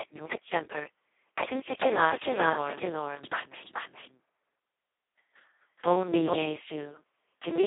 et nunc et semper, et in saecula saeculorum. Amen. O mi Jesu, dimite